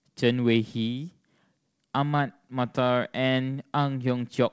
Chen Wen Hsi Ahmad Mattar and Ang Hiong Chiok